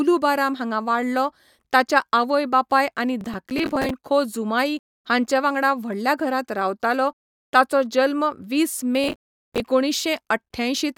उलू बाराम हांगा वाडलो, ताच्या आवय बापाय आनी धाकली भयण खो जुमाई हांचे वांगडा व्हडल्या घरांत रावतालो, ताचो जल्म वीस मे, एकुणशे अठ्ठ्यांयशींत